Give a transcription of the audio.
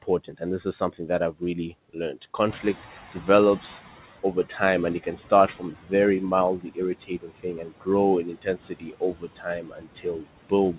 important, and this is something that I've really learned. Conflict develops over time, and it can start from very mildly irritating thing and grow in intensity over time until boom,